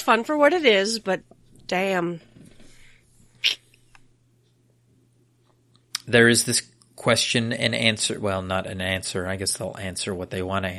fun for what it is, but damn. There is this question and answer. Well, not an answer. I guess they'll answer what they want to